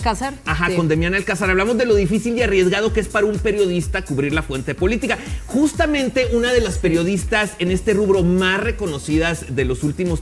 Alcázar. Ajá, con Demián Alcázar. Hablamos de lo difícil y arriesgado que es para un periodista cubrir la fuente política. Justamente una de las periodistas en este rubro más reconocidas de los últimos